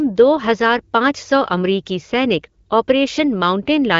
दो हज़ार पाँच सौ अमरिकी सैनिक ऑपरेशन माउंटेन